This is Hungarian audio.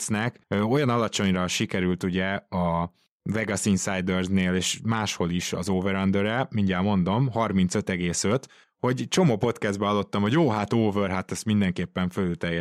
olyan alacsonyra sikerült ugye a Vegas Insidersnél és máshol is az over -e, mindjárt mondom, 35,5, hogy csomó podcastbe hallottam, hogy jó, hát over, hát ezt mindenképpen fölül